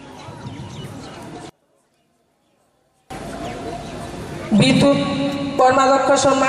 বিদ্যুৎ কর্মাধ্যক্ষ সম্মানীয়